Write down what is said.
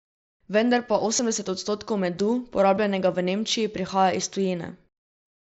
Vendar pa osemdeset odstotkov medu, porabljenega v Nemčiji, prihaja iz tujine.